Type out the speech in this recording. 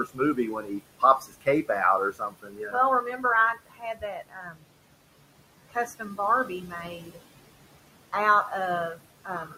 movie when he pops his cape out or something, you know. Well, remember I had that um, custom Barbie made out of um,